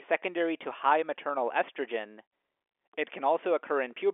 secondary to high maternal estrogen. It can also occur in